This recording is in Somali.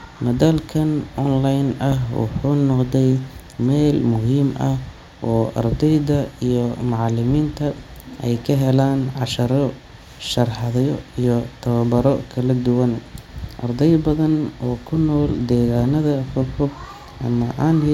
Madalkan online ah wuxuu noqday meel muhiim ah oo ardayda iyo macallimiinta ay ka helaan casharro, sharaxaadyo, iyo tababaro kala duwan. Arday badan oo ku nool deegaannada fogfog ama aan